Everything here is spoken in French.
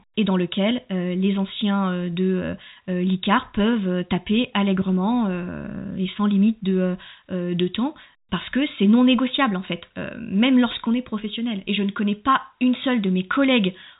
et dans lequel euh, les anciens euh, de euh, l'ICAR peuvent taper allègrement et sans limite de, de temps parce que c'est non négociable en fait, même lorsqu'on est professionnel. Et je ne connais pas une seule de mes collègues